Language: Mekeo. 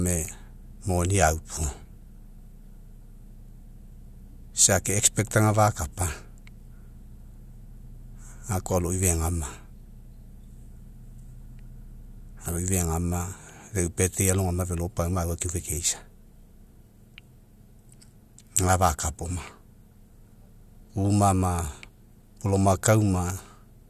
Gome moni au puob, isa ake aga fakapa. Gakao aloi fegama, alo fegama. Eu alogama velo pauma, au akiu fekeisa, gafa kapaoma. Uma ma, polomakau ma,